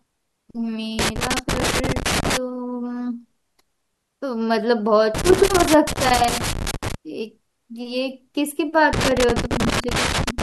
मेरा फेवरेट तो, अम, तो मतलब बहुत कुछ हो सकता है एक ये किसकी बात कर रहे हो तुम मुझे कैसे